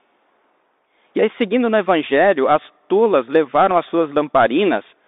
E aí, seguindo no Evangelho, as tolas levaram as suas lamparinas,